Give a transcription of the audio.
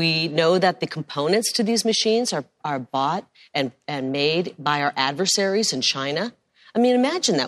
We know that the components to these machines are, are bought and, and made by our adversaries in China. I mean, imagine that.